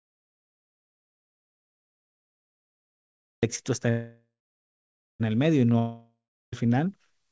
Entonces, éxito está en el medio y no final,